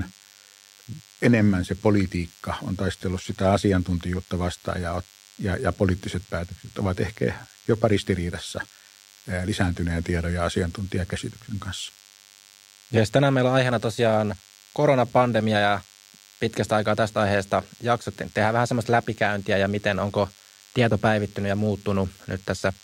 enemmän se politiikka on taistellut sitä asiantuntijuutta vastaan ja, ja, ja poliittiset päätökset ovat ehkä jopa ristiriidassa lisääntyneen tiedon ja asiantuntijakäsityksen kanssa. Ja tänään meillä on aiheena tosiaan koronapandemia ja pitkästä aikaa tästä aiheesta jaksottiin tehdä vähän semmoista läpikäyntiä ja miten onko tieto päivittynyt ja muuttunut nyt tässä,